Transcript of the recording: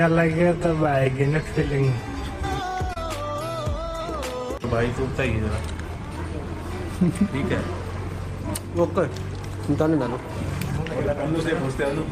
लग गया तब आएगी ना फीलिंग तो भाई को बताइए ज़रा ठीक है ओके डालो डालो से पूछते हैं